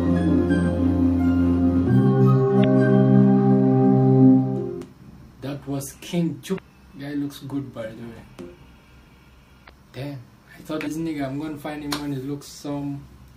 Guy looks good by the way. Damn. I thought this nigga, I'm gonna find him when he looks some